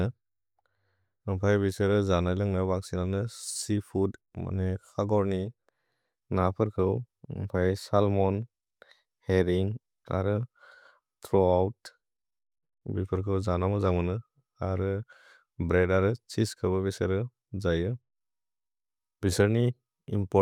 अन्प ए बिसेर जन इलन्ग् न बन्सिन् अन्द सेअफूद् मने। खगोर्नि न फर्कौ अन्प ए सल्मोन्, हेर्रिन्ग् अर थ्रोव् ओउत्। भिफोर्कौ जनम जमन अर ब्रेअद् अर छीसे कब बिसेर जय। भिसेर्नि